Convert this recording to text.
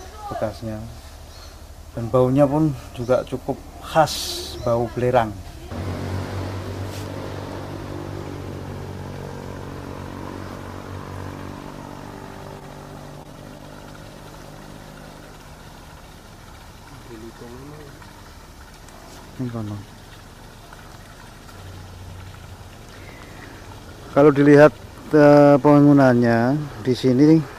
bekasnya dan baunya pun juga cukup khas bau belerang kalau dilihat eh, bangunannya di sini